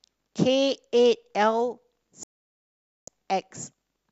K eight L X